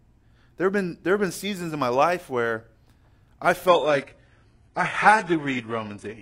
There have been, there have been seasons in my life where I felt like I had to read Romans 8,